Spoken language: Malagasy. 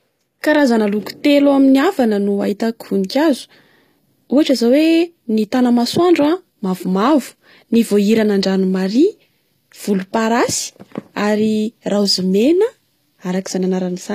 Karazana loko telo amin'ny avana no ahitako vonikazo, ohatra zao hoe :ny tana-masoandro a mavomavo, ny voahirana andranomaria volomparasy ary raozy mena araka izany anarana izany: